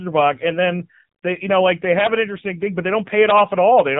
block, and then they you know, like they have an interesting thing, but they don't pay it off at all. They